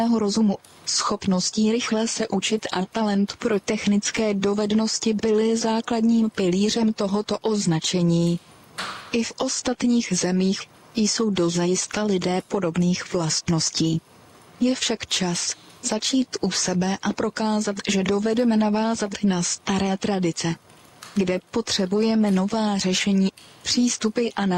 rozumu, schopností rychle se učit a talent pro technické dovednosti byly základním pilířem tohoto označení. I v ostatních zemích jsou dozajista lidé podobných vlastností. Je však čas začít u sebe a prokázat, že dovedeme navázat na staré tradice. Kde potřebujeme nová řešení, přístupy a